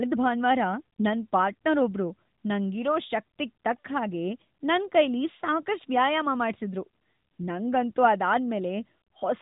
ಕಳ್ದ್ ಭಾನ್ವಾರ ನನ್ ಪಾರ್ಟ್ನರೊಬ್ರು ನಂಗಿರೋ ಶಕ್ತಿಗ್‌ ತಕ್ಕ್‌ಹಾಗೆ ನನ್ಕೈಲಿ ಸಾಕಷ್ಟ್ ವ್ಯಾಯಾಮ ಮಾಡ್ಸಿದ್ರು, ನಂಗಂತೂ ಅದಾದ್ಮೇಲೆ ಹೊಸ